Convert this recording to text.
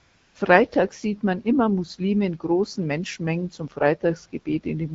Freitags sieht man immer Muslime in großen Menschenmengen zum Freitagsgebet in die